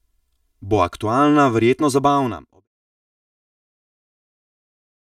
Bo aktualna, verjetno zabavna, obenem se bo dotikala resničnosti.